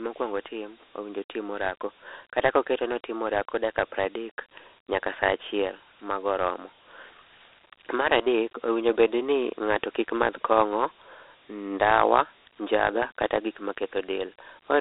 onego okuong otim en orako. Kata koketo ni otimo orako mar dakika piero adek nyaka saa achiel, mago oromo. Mar adek owinjo bedni ng'ato kik madh kong'o, ndawa, njaga gin gik maketho. Iyudo ka